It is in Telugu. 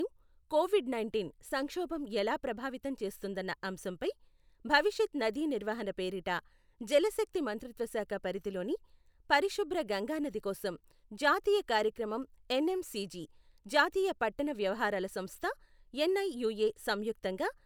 కోవిడ్ నైంటీన్ సంక్షోభం ఎలా ప్రభావితం చేస్తుందన్న అంశంపై, భవిష్యత నదీ నిర్వహణ పేరిట జలశక్తి మంత్రిత్వశాఖ పరిధిలోని, పరిశుభ్ర గంగానది కోసం జాతీయ కార్యక్రమం ఎన్ఎంసిజి, జాతీయ పట్టణ వ్యవహారాల సంస్థ ఎన్ఐయూఏ సంయుక్తంగా